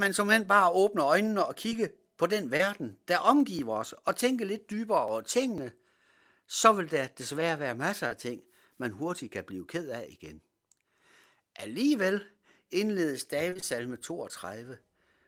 man som hen bare åbne øjnene og kigge på den verden, der omgiver os, og tænke lidt dybere over tingene, så vil der desværre være masser af ting, man hurtigt kan blive ked af igen. Alligevel indledes Davids salme 32